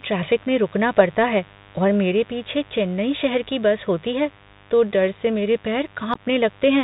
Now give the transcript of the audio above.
Traffic में रुकना पड़ता है और मेरे पीछे चेन्नई शहर की बस होती है तो डर से मेरे पैर कांपने लगते हैं।